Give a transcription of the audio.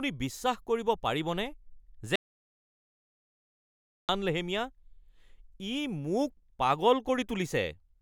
বিশ্বাস কৰিব পাৰিবনে যে কিমান লেহেমীয়া? ই মোক পাগল কৰি তুলিছে!